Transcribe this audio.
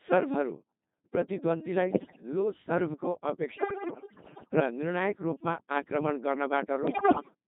सर्भहरू प्रतिद्वन्द्वीलाई लो सर्भको अपेक्षा गर्न र निर्णायक रूपमा आक्रमण गर्नबाट रोक्न